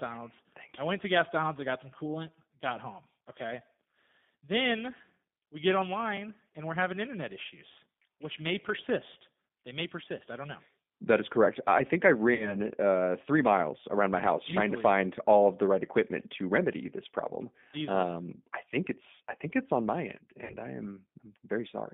Donalds. Thank you. I went to Gas Donalds, I got some coolant, got home. Okay. Then we get online and we're having internet issues, which may persist. They may persist. I don't know. That is correct. I think I ran uh, three miles around my house Easily. trying to find all of the right equipment to remedy this problem. Um, I think it's I think it's on my end, and I am I'm very sorry.